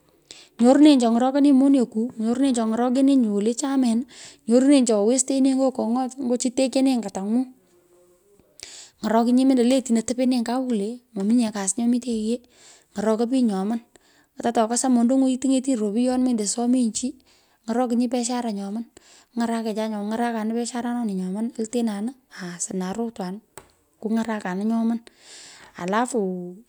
nyoronenyi cho nu ny'orokonenyi, moneku, nyorunenyi cho ng’orokonenyi wole chamen. nyorunenmyi cho westeeneny ngo king’ot ngo chu tekenenyi katanga. Ny’orokinyi mendo le atino tepenenyi kuu kwolee momente kasi nyo miteny, yighee, ngorokoi pich nyoman, ata tokasa mondang’u itiny’etinyi ropuyon mendo someny, chi ny’orokinyi, biashara nyoma, kung’arakecha nyu kung’arakanin nyoma, altenan, asna arotwan kuny’arakiinin nyoman. Alafu